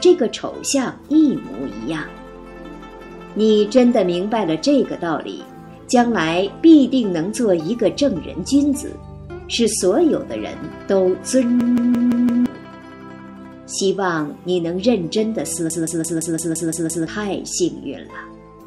这个丑像一模一样。你真的明白了这个道理？将来必定能做一个正人君子，使所有的人都尊希望你能认真的思太幸运了。